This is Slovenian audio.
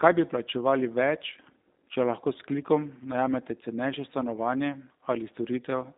Zakaj bi plačevali več, če lahko s klikom najamete cenejše stanovanje ali storitev